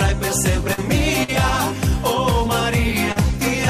per sempre mia, oh Maria, ti